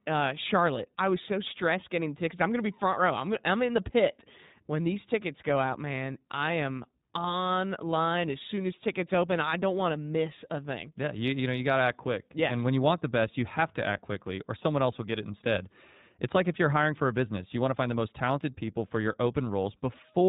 uh, Charlotte. I was so stressed getting tickets. I'm going to be front row. I'm, I'm in the pit. When these tickets go out, man, I am online as soon as tickets open. I don't want to miss a thing. yeah, you you know you got to act quick. Yes. And when you want the best, you have to act quickly, or someone else will get it instead. It's like if you're hiring for a business, you want to find the most talented people for your open roles before